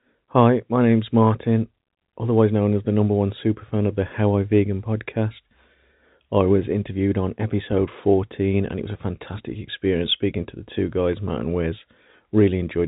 Hi, my name's Martin, otherwise known as the number one superfan of the How I Vegan podcast. I was interviewed on episode 14 and it was a fantastic experience speaking to the two guys, Matt and Wez. Really enjoyed